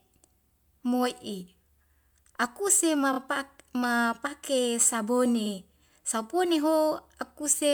moi'i akuse ma pak ma pake sabone sapone ho akuse